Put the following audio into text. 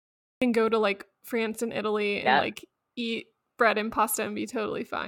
can go to like France and Italy yeah. and like eat bread and pasta and be totally fine.